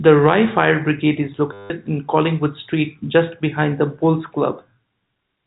The Rye Fire Brigade is located in Collingwood Street, just behind the Bowls Club.